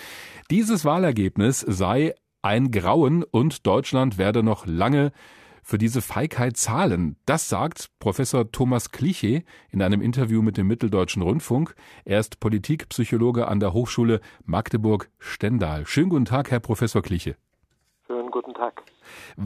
Dieses Wahlergebnis sei ein Grauen und Deutschland werde noch lange für diese Feigheit zahlen. Das sagt Professor Thomas Kliche in einem Interview mit dem Mitteldeutschen Rundfunk. Er ist Politikpsychologe an der Hochschule Magdeburg-Stendal. Schönen guten Tag, Herr Professor Kliche. Schönen guten Tag.